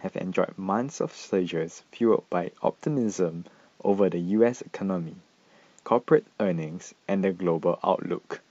have enjoyed months of surges fuelled by optimism over the U S economy corporate earnings and the global outlook